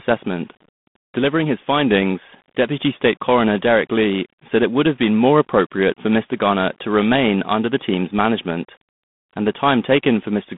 assessment. Delivering his findings, Deputy State Coroner Derek Lee said it would have been more appropriate for Mr. Garner to remain under the team's management and the time taken for Mr.